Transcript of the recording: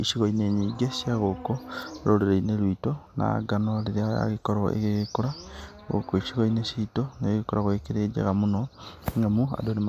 icigo-inĩ nyingĩ cia gũkũ rũrĩri-inĩ rwitũ na ngano rĩrĩa yakorwo ĩgĩkũra, gũkũ icigoinĩ citũ, nĩ gĩkoragwo ĩkĩrĩ njega mũno. Nĩ amu andũ nĩ makoragwo